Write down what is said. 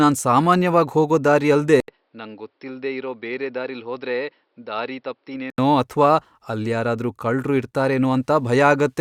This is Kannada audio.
ನಾನ್ ಸಾಮಾನ್ಯವಾಗ್ ಹೋಗೋ ದಾರಿ ಅಲ್ದೇ ನಂಗ್ ಗೊತ್ತಿಲ್ದೇ ಇರೋ ಬೇರೆ ದಾರಿಲ್ ಹೋದ್ರೆ ದಾರಿ ತಪ್ತಿನೇನೋ ಅಥ್ವಾ ಅಲ್ಲ್ ಯಾರಾದ್ರೂ ಕಳ್ರು ಇರ್ತಾರೇನೋ ಅಂತ ಭಯ ಆಗತ್ತೆ.